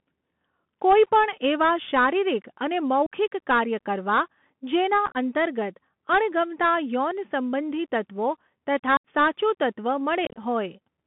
કોઈપણ એવા શારીરિક અને મૌખિક કાર્ય કરવા, જેના અંતર્ગત અણગમતા યૌન સંબંધી તત્ત્વો તથા સાચું તત્ત્વ મળેલ હોય.